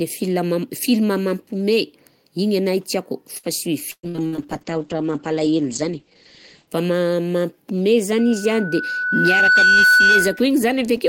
filama film mampiome igny anahy tiako fa sy hoe film mampatahotra, mampalahelo zany fa ma- mampiome zany izy a de miaraka amin'igny fihomezako igny zany avekeo